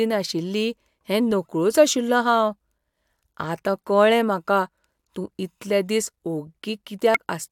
नाशिल्ली हें नकळोच आशिल्लों हांव. आतां कळ्ळें म्हाका तूं इतले दीस ओग्गी कित्याक